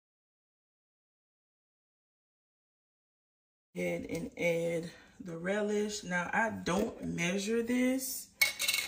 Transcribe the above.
Ahead and add the relish. Now I don't measure this.